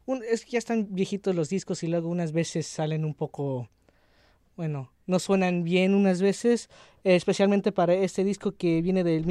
es que ya están viejitos los discos y luego unas veces salen un poco, bueno, no suenan bien unas veces, eh, especialmente para este disco que viene del